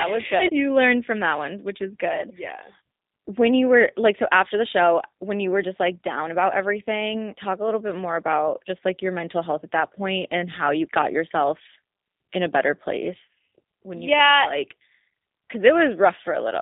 That was good. you learned from that one, which is good. Yeah when you were like so after the show when you were just like down about everything talk a little bit more about just like your mental health at that point and how you got yourself in a better place when you yeah. like because it was rough for a little